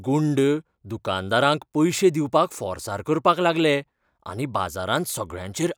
गुंड दुकानदारांक पयशे दिवपाक फोर्सार करपाक लागले आनी बाजारांत सगळ्यांचेर